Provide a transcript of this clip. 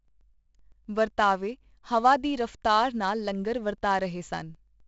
ਵਰਤਾਵੇ ਹਵਾ ਦੀ ਰਫ਼ਤਾਰ ਨਾਲ ਲੰਗਰ ਵਰਤਾ ਰਹੇ ਸਨ.